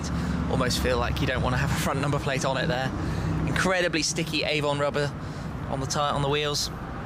Almost feel like you don't want to have a front number plate on it there. Incredibly sticky Avon rubber on the tyre on the wheels.